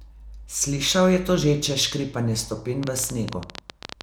Slišal je tožeče škripanje stopinj v snegu.